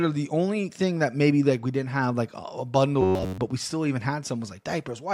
the only thing that maybe like we didn't have like a, a bundle of, but we still even had some was like diapers,